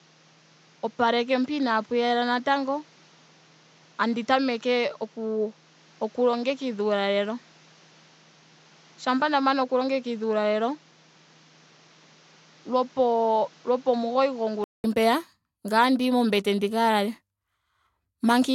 opaleke mpa inaapa yela natango. tandi tameke oku longekidha uulalelo. Shampa nda mana oku longekidha uulalelo. lopo lopomugoyi gongulohi mpeya ngame otandiyi mombete ndika lale. Manga